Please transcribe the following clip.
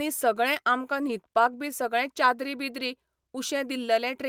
आनी सगळें आमकां न्हिदपाक बी सगळें चादरी बिदरी, उशें दिल्ललें